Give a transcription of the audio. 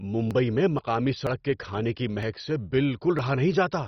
ممبئی میں مقامی سڑک کے کھانے کی مہک سے بالکل رہا نہیں جاتا!